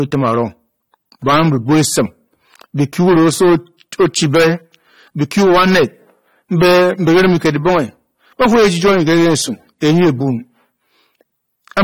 tim arong, baang. Bi bua esim, kyu kireng nki oso o-chi be, ki rim kiked gi bonghe ba fuu, ke ejijio nyi ge kensung e nyua e-bu ne a